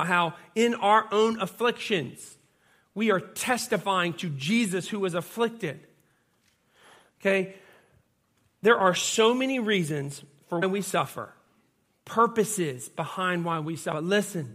how in our own afflictions, we are testifying to Jesus who was afflicted. Okay? There are so many reasons for we suffer, purposes behind why we suffer. But listen,